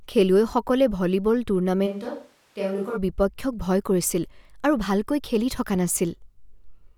খেলুৱৈসকলে ভলীবল টুৰ্ণামেণ্টত তেওঁলোকৰ বিপক্ষক ভয় কৰিছিল আৰু ভালকৈ খেলি থকা নাছিল।